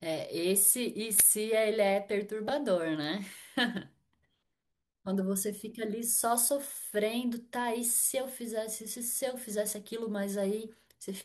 É, esse e se ele é perturbador, né? Quando você fica ali só sofrendo, tá, e se eu fizesse isso, e se eu fizesse aquilo, mas aí você fica